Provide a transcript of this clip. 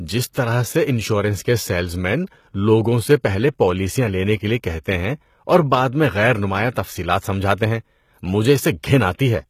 جس طرح سے انشورنس کے سیلز مین لوگوں سے پہلے پالیسیاں لینے کے لیے کہتے ہیں اور بعد میں غیر نمایاں تفصیلات سمجھاتے ہیں، مجھے اس سے گھن آتی ہے۔